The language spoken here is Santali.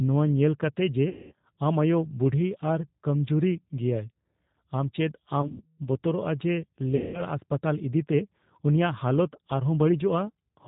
ᱱᱚᱣᱟ ᱧᱮᱞ ᱠᱟᱛᱮᱜ ᱡᱮ ᱟᱢ ᱟᱭᱳ ᱵᱩᱰᱷᱤ ᱟᱨ ᱠᱚᱢᱡᱩᱨᱤ ᱜᱮᱭᱟᱭ, ᱟᱢ ᱪᱮᱫ ᱵᱟᱢ ᱵᱚᱛᱚᱨᱚᱜᱼᱟ ᱡᱮ ᱦᱟᱥᱯᱟᱛᱟᱞ ᱤᱫᱤᱛᱮ ᱩᱱᱤᱭᱟᱜ ᱦᱟᱞᱚᱛ ᱟᱨ ᱦᱚᱸ ᱵᱟᱹᱲᱤᱡᱚᱜᱼᱟ ?